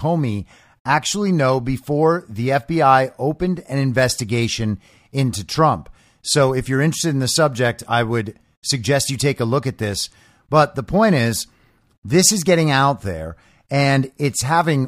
Comey actually know before the FBI opened an investigation into Trump? So if you're interested in the subject, I would suggest you take a look at this. But the point is, this is getting out there and it's having